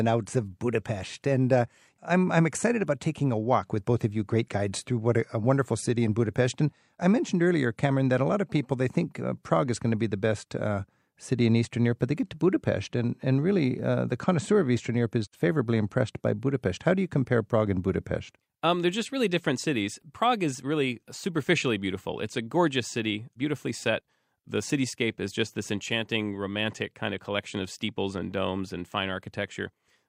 and outs of Budapest. And uh, I'm, I'm excited about taking a walk with both of you great guides through what a, a wonderful city in Budapest. And I mentioned earlier, Cameron, that a lot of people, they think uh, Prague is going to be the best uh, city in Eastern Europe, but they get to Budapest. And, and really, uh, the connoisseur of Eastern Europe is favorably impressed by Budapest. How do you compare Prague and Budapest? Um, they're just really different cities. Prague is really superficially beautiful. It's a gorgeous city, beautifully set the cityscape is just this enchanting, romantic kind of collection of steeples and domes and fine architecture.